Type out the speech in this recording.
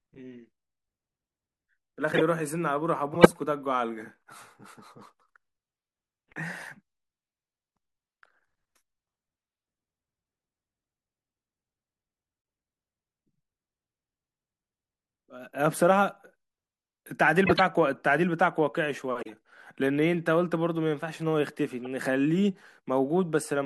مم. في الآخر يروح يزن على أبوه راح أبوه ماسكه دجه علقة أه، بصراحة التعديل بتاعك التعديل بتاعك واقعي شويه لان إيه، انت قلت برضو ما ينفعش ان هو يختفي نخليه موجود بس لما